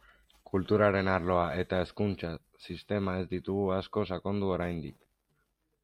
Kulturaren arloa eta hezkuntza sistema ez ditugu asko sakondu oraindik.